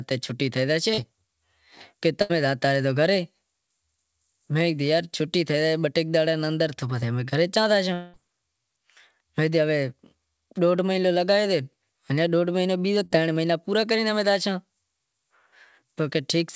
آہستے چھوٹی تھئے زاشے پسے تمیں زایا پرہا آپرے گھرے۔ امیں کہیو ڈوڈھ مہینڑو تھئے گیو ہوے مہینڑاں پورا کرے امیں زاشاں تو کہے ٹھیک